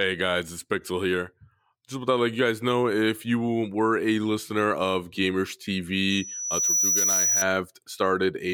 Hey guys, it's Pixel here. Just want to let you guys know if you were a listener of Gamers TV, uh, Tortuga and I have started a